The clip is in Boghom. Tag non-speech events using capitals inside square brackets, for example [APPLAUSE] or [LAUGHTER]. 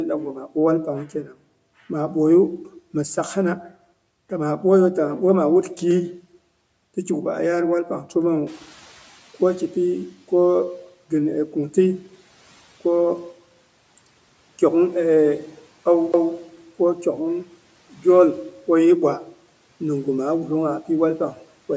yandagu maa bwoi walpangnwu kenang. Maa boiyu mi sakhina, ta maa boiyu, ta ma boi maa wut khɨi, tikigu a yaar walpang twomawu, ko kipi koni kungtɨi ko kyoogh [HESITATION] au ko kwoogh gyoi ko yɨiy bwa nimgu maa wurung api walpang